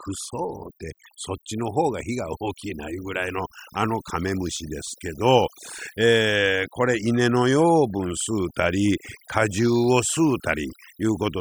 クソってそっちの方が火が大きいないうぐらいのあのカメムシですけど、えー、これ稲の養分吸うたり果汁を吸うたりいうこと